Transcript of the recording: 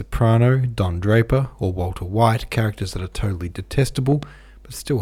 Soprano, Don Draper, or Walter White, characters that are totally detestable, but still